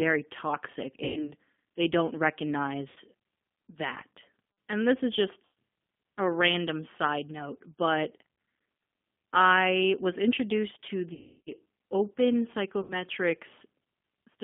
very toxic they don't recognize that. And this is just a random side note, but I was introduced to the Open Psychometrics